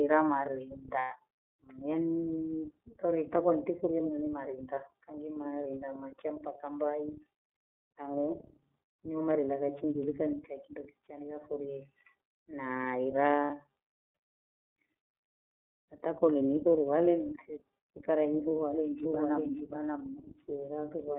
ilamale inda mmu nkale ntaka ntikulemu naleanga, kangi mayo weda mwachie mpaka mbayi, aho ni nimori nabachichinjibika nikia kindo kichaa niwefulue, naa ebaa, hata kuliko niliko libalenki ikalemuhula lalenjibanamu, nchila laatabalemu